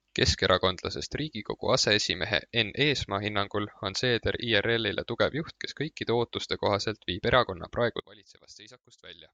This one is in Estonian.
Keskerakondlasest Riigikogu aseesimehe Enn Eesmaa hinnangul on Seeder IRLile tugev juht, kes kõikide ootuste kohaselt viib erakonna praegu valitsevast seisakust välja.